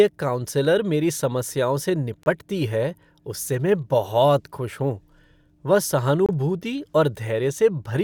Counsellor मेरी समस्याओं से निपटती है उससे मैं बहुत खुश हूँ। वह सहानुभूति और धैर्य से भरी